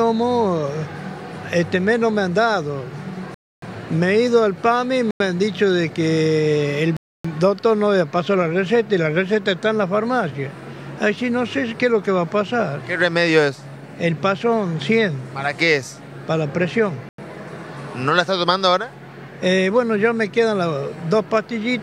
tomo, este menos me han dado. Me he ido al PAMI y me han dicho de que el doctor no había pasó la receta y la receta está en la farmacia. Así no sé qué es lo que va a pasar. ¿Qué remedio es? El pasón 100. ¿Para qué es? para la presión. ¿No la está tomando ahora? Eh, bueno, ya me quedan las dos pastillitas